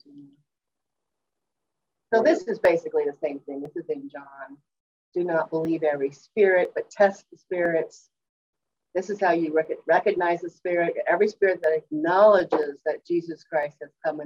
two. So this is basically the same thing. This is in John. Do not believe every spirit, but test the spirits. This is how you rec recognize the spirit. Every spirit that acknowledges that Jesus Christ has come